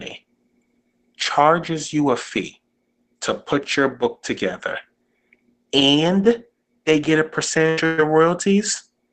charges you a fee to put your book together, and they get a percentage of your royalties,